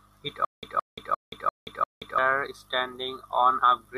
It greater standing on upgrade